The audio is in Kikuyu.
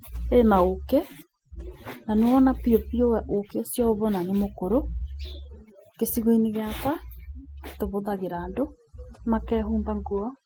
ĩna ũkĩ na nĩ wona piũ piũ ũkĩ ũcio ũrĩa ũbũana nĩ mũkũrũ. Gĩcigo-inĩ gĩakwa tũbũthagira andũ makebũmba nguo